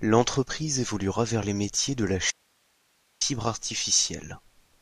L'entreprise évoluera vers les métiers de la fibre artificielle.